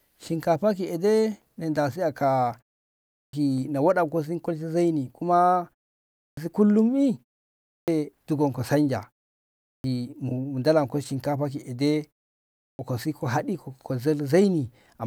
shinkafa ki ede ni dasi aka ki na waɗanko ni kolshe zaini kuma na ngo tishi kullum yi dole zugon ko chanja ki mu dolon ko shinkafa ki ede wanko si ka haɗi saboda